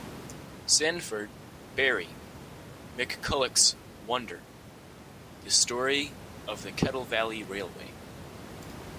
Sanford, Barrie "McCulloch's Wonder: The Story of the Kettle Valley Railway"